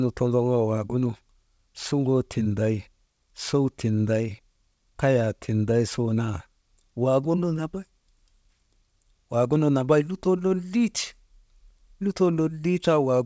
nu tondoŋoo waagunu, sugoo tinday, sow tinday, kayaa tinday, suu naa«hesitation» waagunu nambay lutoo lolii ti, lutoo lolii taa